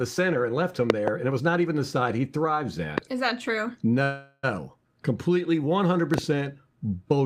the center and left him there, and it was not even the side he thrives at. Is that true? No. Completely 100%